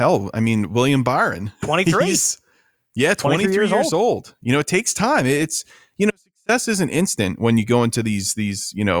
hell, I mean, William Byron. 23. yeah, 23, 23 years, years old. old. You know, it takes time. It's, you know, success isn't instant when you go into these, these, you know,